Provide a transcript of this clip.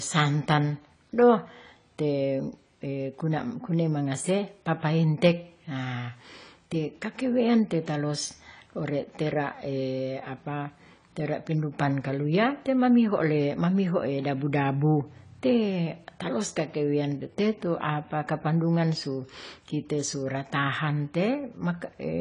santan doh te kunemangase papaentek, te kakewean te talos ore' tera pindupan kaluya te mamihole mamihoe dabu dabu, te talos kakewian te tu apa kapandungan su kite su ratahan te